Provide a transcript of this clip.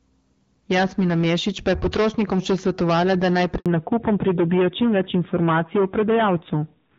Jasmina Mešić pa je potrošnikom še svetovala, da naj pred nakupom pridobijo čim več informacij o prodajalcu.